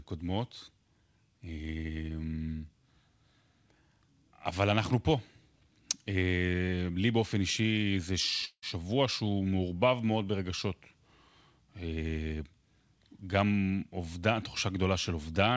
קודמות. אבל אנחנו פה. לי באופן אישי זה שבוע שהוא מעורבב מאוד ברגשות. גם אובדן, תחושה גדולה של אובדן,